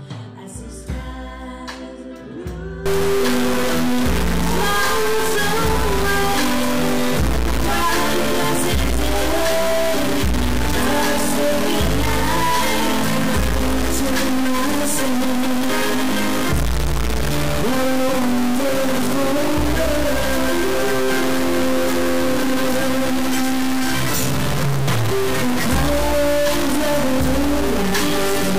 I see skies of blue, clouds of white, bright, day, dark, night. To myself, what